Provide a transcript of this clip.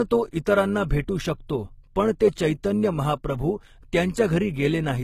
तो इतरांना भेटू शकतो पण ते चॆतन्य महाप्रभु त्यांच्या घरी गेले